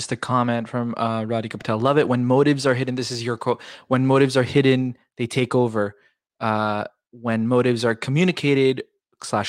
just a comment from uh, Radhika Love it. When motives are hidden, this is your quote. When motives are hidden, they take over. Uh, when motives are communicated slash